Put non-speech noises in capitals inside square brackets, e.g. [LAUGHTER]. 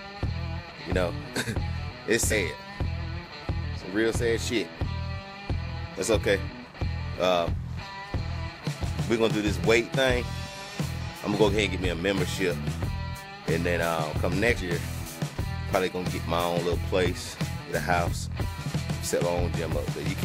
You know, [LAUGHS] it's sad. Some real sad shit. That's okay. Uh, we're gonna do this weight thing. I'm gonna go ahead and get me a membership, and then uh, come next year, probably gonna get my own little place, get a house, set my own gym up, but you